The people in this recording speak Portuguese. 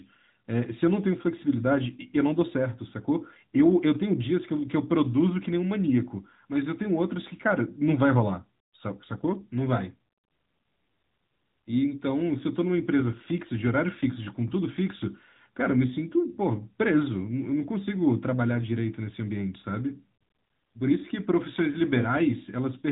É, se eu não tenho flexibilidade, eu não dou certo, sacou? Eu, eu tenho dias que eu, que eu produzo que nem um maníaco, mas eu tenho outros que, cara, não vai rolar, sa- sacou? Não vai. E então, se eu tô numa empresa fixa, de horário fixo, de com tudo fixo, cara, eu me sinto, pô, preso. Eu não consigo trabalhar direito nesse ambiente, sabe? Por isso que profissões liberais, elas